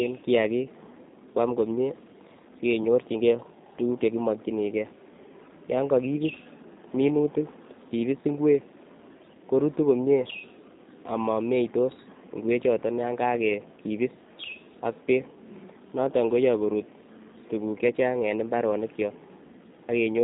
kiyakik kwam komie sikenyorchingee tukuk chekimokyinige yon kokibis minutik kibis ngwek korutu komie amomeitos ngwechoto yon kokibis ak beek noto koyoe korut tuk chechang en mbarenikyok